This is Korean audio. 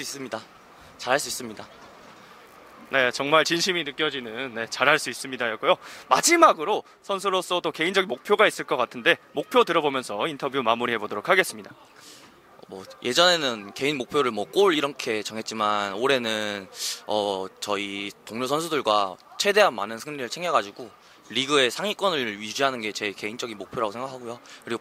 있습니다. 잘할수 있습니다. 네, 정말 진심이 느껴지는 네, 잘할 수 있습니다였고요. 마지막으로 선수로서 도 개인적인 목표가 있을 것 같은데 목표 들어보면서 인터뷰 마무리해 보도록 하겠습니다. 뭐 예전에는 개인 목표를 뭐 골 이렇게 정했지만 올해는 어 저희 동료 선수들과 최대한 많은 승리를 챙겨가지고 리그의 상위권을 유지하는 게 제 개인적인 목표라고 생각하고요. 그리고